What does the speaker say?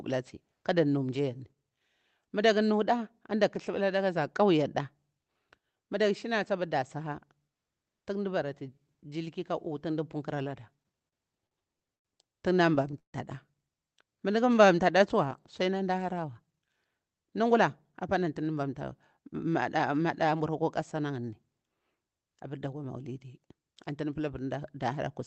pulasi kaɗan njiyarni madak nuɗah anda kthlu dabaɗa kah za kauyer ɗa, madak shinasi abar dah siha tin di bara jilki ka'u tin di pukraladah tin dah nbamtadah. mah dik nbamtada tsuwa suɗidahlarawa ngulah apani anldi nbabata madah nburu akwa asa nagan abar dakwa maulidi adi pala da hara